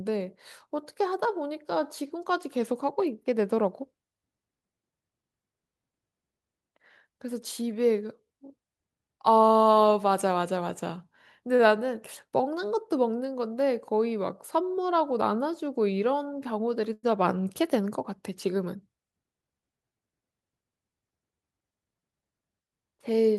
건데 어떻게 하다 보니까 지금까지 계속 하고 있게 되더라고. 그래서 집에 그- 아 맞아 맞아 맞아. 근데 나는 먹는 것도 먹는 건데 거의 막 선물하고 나눠주고 이런 경우들이 더 많게 되는 것 같아 지금은. 제일